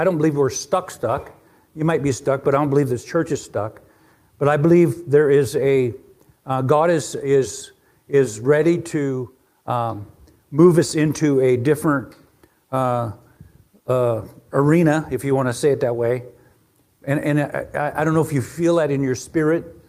don't believe we're stuck, stuck. You might be stuck, but I don't believe this church is stuck. But I believe there is a, uh, God is, is is ready to um, move us into a different uh, uh, arena, if you want to say it that way. And, and I, I, don't know if you feel that in your spirit,